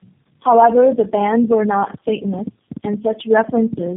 However, the band were not Satanists, and such references